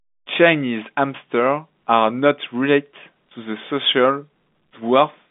Chinese hamsters are not related to the social "dwarf"